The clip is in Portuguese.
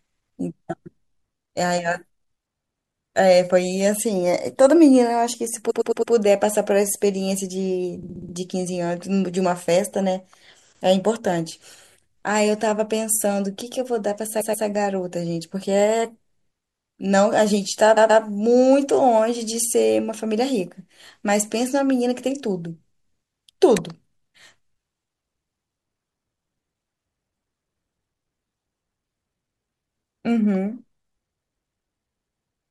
E aí, a- é, foi assim, é, toda menina, eu acho que se puder passar por essa experiência de, de 15 anos, de uma festa, né, é importante. Ah, eu tava pensando, o que que eu vou dar pra essa garota, gente? Porque é- não, a gente tá muito longe de ser uma família rica. Mas pensa numa menina que tem tudo. Tudo. Uhum.